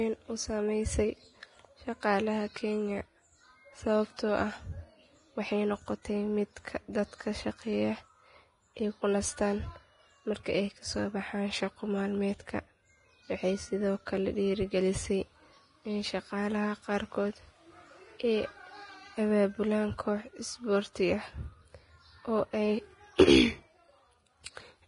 u saameysay shaqaalaha kenya sababtoo ah waxay noqotay mid dadka shaqeeya ay ku nastaan marka ay ka soo baxaan shaqo maalmeedka waxay sidoo kale dhiirigelisay in shaqaalaha qaarkood ay abaabulaan kooxo isboorti oo ay